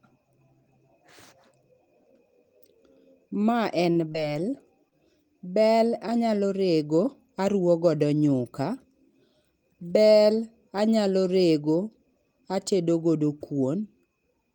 Ma en bel. Bel anyalo rego aruwo godo nyuka. Bel anyalo rego atedo godo kuon.